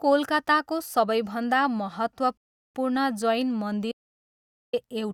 कोलकाताको सबैभन्दा महत्त्वपूर्ण जैन मन्दिरहरूमध्ये